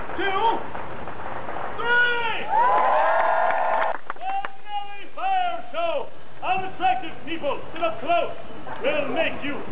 On Fire Show. Unattractive people, sit up close. We'll make you